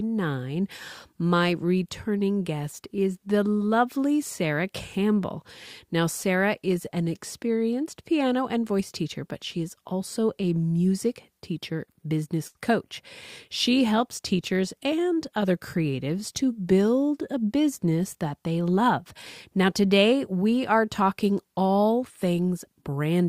99, my returning guest is the lovely Sara Campbell. Now, Sara is an experienced piano and voice teacher, but she is also a music teacher business coach. She helps teachers and other creatives to build a business that they love. Now, today we are talking all things branding,